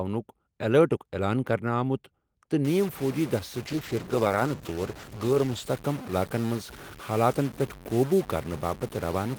تھونٗك ایٚلٲرٹُک اعلان کرنہٕ آمُت تہٕ نیم فوجی دستہٕ چھِ فِرقہٕ وارانہٕ طور غٲر مُستحکم علاقن منز حالاتن پیٹھ قوبوٗ كرنہٕ باپت روانہٕ كرنہٕ